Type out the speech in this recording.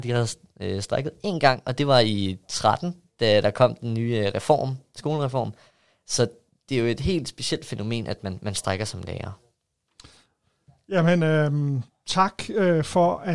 de har øh, strækket en gang, og det var i 13, da der kom den nye øh, reform, skolereform. Så det er jo et helt specielt fænomen, at man, man strækker som lærer. Jamen, øh, tak øh, for, at